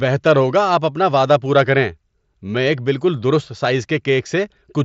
بہتر ہوگا کہ آپ اپنا وعدہ پورا کریں۔ میں ایک بالکل درست سائز کے کیک سے کچھ